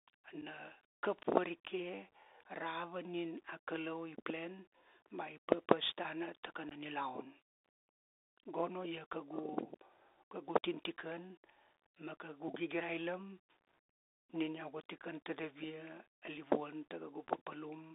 na kap varike ra ava nin a kalau i plan ba i purpose tana ta kana nilaun. Gono ia kaugu kaugu tintikan ma kaugu gigirailam nin iau ga tikan tadav ia livian ta kaugu papalum